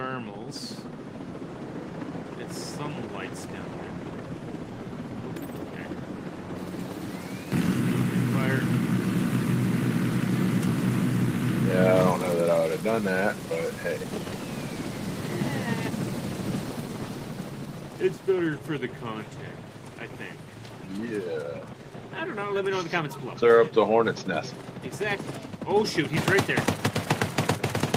thermals. Get some lights down there. Okay. Fire. Yeah, I don't know that I would have done that, but hey. It's better for the content, I think. Yeah. I don't know. Let me know in the comments below. They're up to Hornet's Nest. Exactly. Oh, shoot. He's right there.